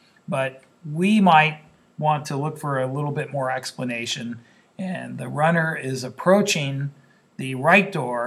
But we might want to look for a little bit more explanation. And the runner is approaching the right door,